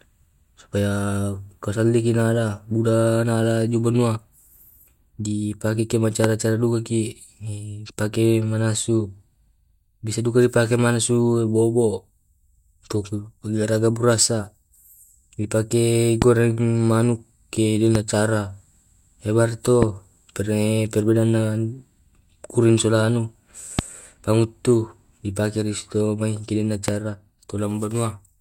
supaya kasalliki nala mudah nala jo banua. Dipakeki maacara acara dukaki dipake manasu bisa juga dipake manasu bobo, ato igaraga burasa, dipake goreng manuk ke dinacara. Ibara to perbedaana kuring sola pammuttu dipake to mai singinna acara banua.